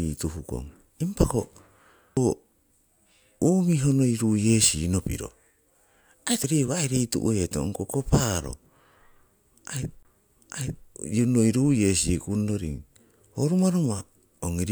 rituhkong. Impako umiho ruu yesi noi nopiro, aii tiko riku aii ritu'hetong, ongko koh paaro aii noi ruu yesi kungnoring ho rumaruma' ongi